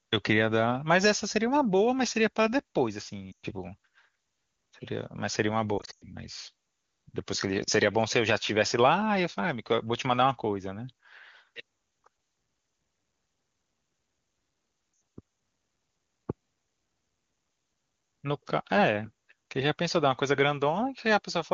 eu queria dar, mas essa seria uma boa, mas seria para depois, assim, tipo, seria, mas seria uma boa assim, mas Depois que ele... Seria bom se eu já estivesse lá e eu falo, ah, amigo, eu vou te mandar uma coisa, né? No ca... É. que já pensou dar uma coisa grandona que a pessoa fala,